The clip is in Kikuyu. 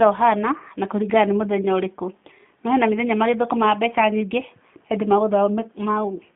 ũhana na kũringana nĩ mũthenya ũrĩkũ, no hena mĩthenya magĩthũkũmaga mbeca nyingĩ he hĩndĩ me